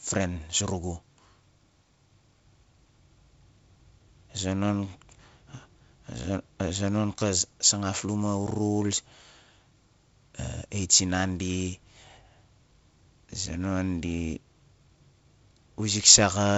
friend surugu a zonon xa- a zonon ka za- sangaflu ma it sinandi a zonon di wizik saxai